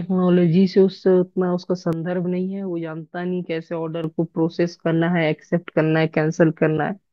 technology से उससे उतना उसका संदर्भ नहीं है वो जानता नहीं कैसे ऑर्डर को प्रोसेस करना है एक्सेप्ट करना है कैंसिल करना है